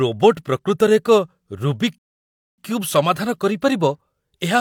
robot ପ୍ରକୃତରେ ଏକ 'Rubik cube' ସମାଧାନ କରିପାରିବ, ଏହା